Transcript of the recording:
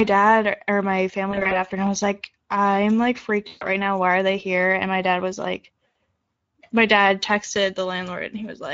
dad or, or my family right after and I was like I'm like freaked right now. Why are they here? And my dad was like my dad texted the landlord and he was